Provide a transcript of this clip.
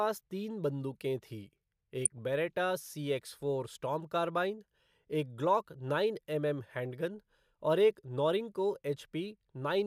पास तीन बंदूकें थीं, एक Beretta C X four Storm carbine, एक ग्लॉक नाइन एमएम हैंडगन, और एक नॉरिंको एचपी नाइन